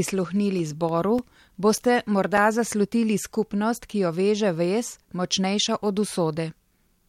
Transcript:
prisluhnili zboru, boste morda zaslutili skupnost, ki jo veže vez, močnejša od usode.